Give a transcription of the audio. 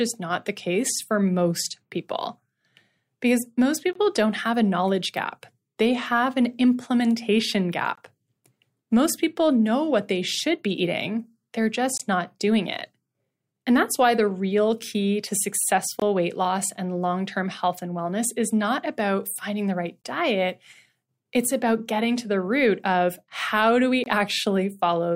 just not the case for most people. Because most people don't have a knowledge gap, they have an implementation gap. Most people know what they should be eating, they're just not doing it. And that's why the real key to successful weight loss and long term health and wellness is not about finding the right diet. It's about getting to the root of how do we actually follow